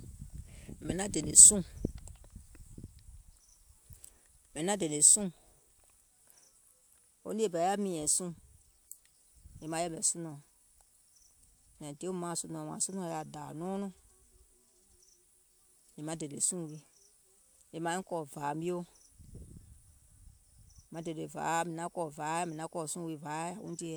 Mìŋ naŋ dènè suùŋ, mìŋ naŋ dènè suùŋ, wo nìe bȧ yaȧ mììnyɛ̀ŋ suùŋ, maŋ yɛ̀mɛ̀ sunɔ̀ɔŋ, mìȧŋ diè maȧŋ sunɔ̀ɔŋ, wààŋ sunɔ̀ɔŋ yaȧ dȧȧ nɔɔnɔŋ, yèè maŋ dènè suùŋ wii yèè mauŋ kɔ̀ɔ̀ vȧa mio, maŋ kɔ̀ɔ̀ suùŋ wii vȧaì yȧ wuŋ tìyèe